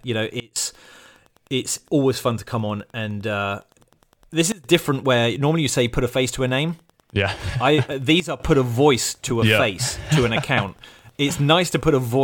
you know it's it's always fun to come on and uh, this is different where normally you say put a face to a name. Yeah. I uh, these are put a voice to a yeah. face to an account. it's nice to put a